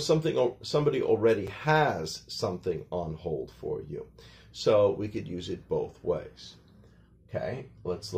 something somebody already has something on hold for you. So we could use it both ways. Okay, let's